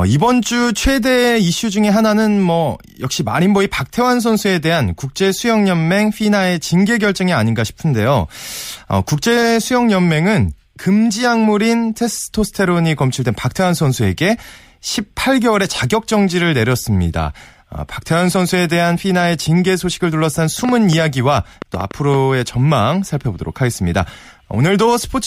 이번 주 최대 이슈 중에 하나는 뭐 역시 마린보이 박태환 선수에 대한 국제 수영 연맹 피나의 징계 결정이 아닌가 싶은데요. 어, 국제 수영 연맹은 금지 약물인 테스토스테론이 검출된 박태환 선수에게 18개월의 자격 정지를 내렸습니다. 아, 박태환 선수에 대한 피나의 징계 소식을 둘러싼 숨은 이야기와 또 앞으로의 전망 살펴보도록 하겠습니다. 오늘도 스포츠